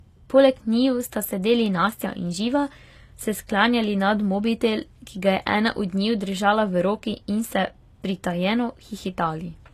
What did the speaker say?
Poleg njiju sta sedeli Nastja in Živa, se sklanjali nad mobitel, ki ga je ena od njiju držala v roki, in se pritajeno hihitali.